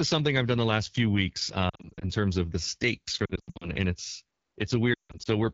is something I've done the last few weeks um, in terms of the stakes for this one, and it's it's a weird one. So we're